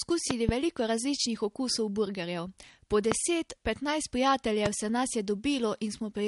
poskusili veliko različnih okusov burgerjev: "Po deset, petnajst prijateljev se nas je dobilo in smo